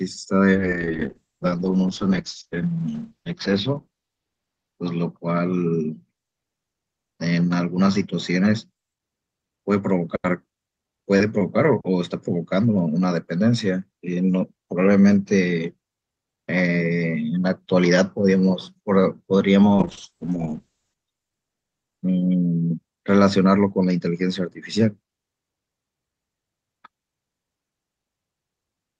se está eh, dando un uso en, ex- en exceso, pues lo cual en algunas situaciones puede provocar, puede provocar o, o está provocando una dependencia. Eh, no, probablemente eh, en la actualidad podríamos, podríamos como mm, relacionarlo con la inteligencia artificial.